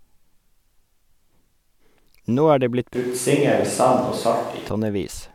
Nå er det blitt brukt singel, sand og salt i tonnevis.